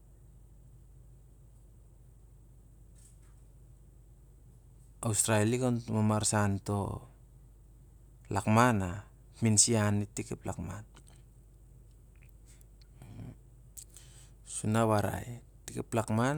a u- usrai tik onto mamarsan to lakman na minsian dit on i tik ep lakman. Sur na warai on i tik ep lakman